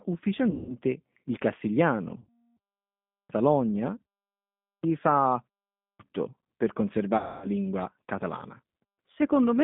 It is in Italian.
ufficialmente il castigliano, Catalogna si fa tutto per conservare lingua catalana. Secondo